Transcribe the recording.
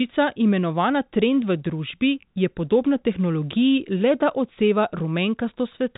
imenovana trend v družbi, je podobna tehnologiji, le da odseva rumenkasto